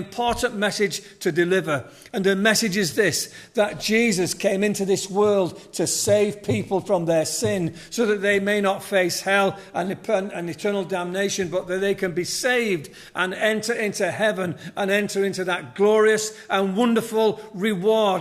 important message to deliver. And the message is this that Jesus came into this world to save people from their sin so that they may not face hell and eternal damnation, but that they can be saved and enter into heaven and enter into that glorious and wonderful reward